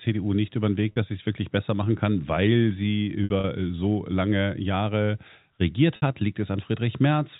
CDU nicht über den Weg, dass sie es wirklich besser machen kann, weil sie über äh, so lange Jahre regiert hat? Liegt es an Friedrich Merz?